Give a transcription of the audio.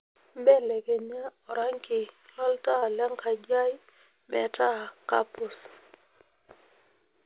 belekekenya orangi lo ntaa lenkaji ai meeta kepuz